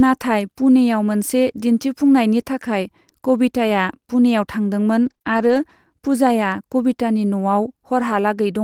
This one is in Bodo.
नाथाय पुणेयाव मोनसे दिन्थिफुंनायनि थाखाय कविताया पुणेयाव थांदोंमोन आरो पूजाया कवितानि न'आव हरहालागै